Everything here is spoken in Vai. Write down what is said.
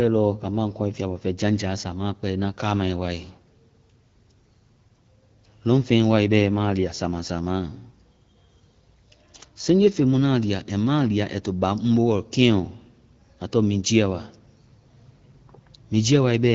lɔ, kaamba aa kɔe fiabɔ fɛjaŋjaŋ saama kpɛe, na kamae wae. Lɔŋfeŋ bɛ ma lia saama saama. Seŋnje feŋmu ŋna a lia and ŋma a lia ai to baŋ ŋ booɔ ɔɔ keŋɔ, aa tɔŋ mi tea wa. Mi tea wae bɛ,